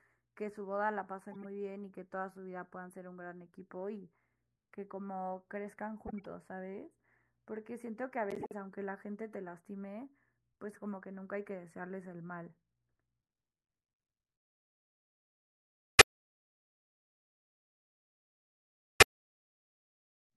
que su boda la pasen muy bien y que toda su vida puedan ser un gran equipo y que como crezcan juntos, ¿sabes? Porque siento que a veces, aunque la gente te lastime, pues como que nunca hay que desearles el mal.